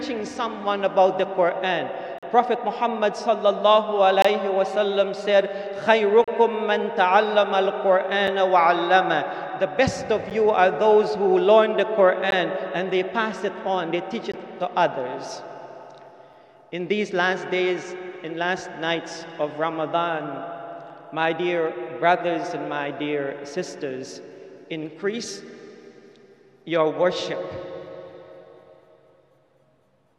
teaching someone about the Quran. Prophet Muhammad sallallahu alaihi wasallam said, "Khayrukum man ta'allama al-Qur'ana wa 'allama." The best of you are those who learn the Quran and they pass it on, they teach it to others. In these last days, in last nights of Ramadan, my dear brothers and my dear sisters, increase your worship.